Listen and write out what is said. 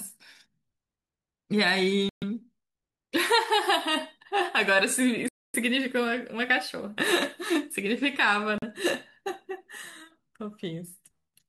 E aí. Agora si- significa uma, uma cachorra. Significava, né? Fofinhos.